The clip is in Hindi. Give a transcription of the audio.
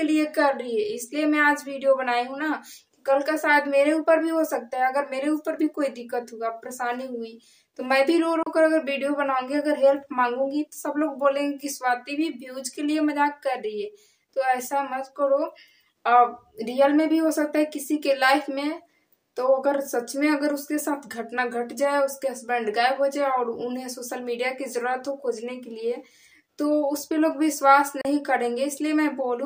लिए कर रही है इसलिए मैं आज वीडियो बनाई हूँ ना कल का शायद मेरे ऊपर भी हो सकता है अगर मेरे ऊपर भी कोई दिक्कत हुआ परेशानी हुई तो मैं भी रो रो कर अगर वीडियो बनाऊंगी अगर हेल्प मांगूंगी तो सब लोग बोलेंगे कि स्वाति भी व्यूज के लिए मजाक कर रही है तो ऐसा मत करो अब रियल में भी हो सकता है किसी के लाइफ में तो अगर सच में अगर उसके साथ घटना घट गट जाए उसके हस्बैंड गायब हो जाए और उन्हें सोशल मीडिया की ज़रूरत हो खोजने के लिए तो उस पर लोग विश्वास नहीं करेंगे इसलिए मैं बोलूँ